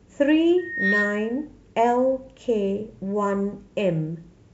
three nine L K one M